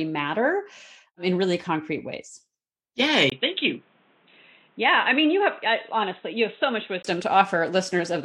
matter in really concrete ways yay thank you yeah i mean you have I, honestly you have so much wisdom to offer listeners of